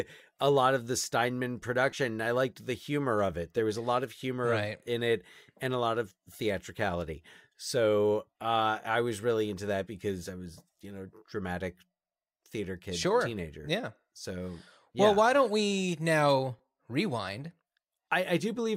a lot of the Steinman production. I liked the humor of it. There was a lot of humor right. in it and a lot of theatricality. So uh, I was really into that because I was, you know, dramatic theater kid, sure. teenager. Yeah. So. Yeah. Well, why don't we now rewind. I, I do believe,